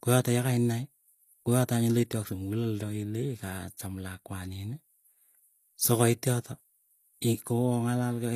Koyotok koyoto anyun leityakse mukuleldo ilei kacham lakwanin. Sokoit yoto kokong'alal